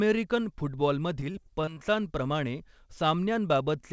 American फुटबॉलमधील पंचांप्रमाणे सामन्यांबाबतचे